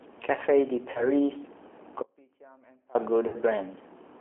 Cafe De Paris Pagoda Brand